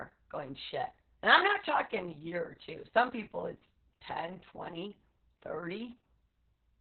going, shit. And I'm not talking a year or two. Some people it's 10, 20, 30.